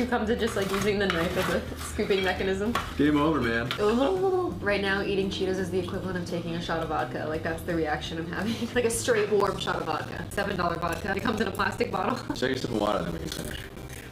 you come to just like using the knife as a scooping mechanism. Game over, man. Right now, eating Cheetos is the equivalent of taking a shot of vodka. Like that's the reaction I'm having. like a straight warm shot of vodka. Seven dollar vodka. It comes in a plastic bottle. take a sip of water, then we can finish. When